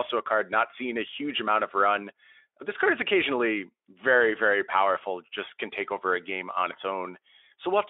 also a card not seen a huge amount of run. But this card is occasionally very, very powerful, just can take over a game on its own. So we'll have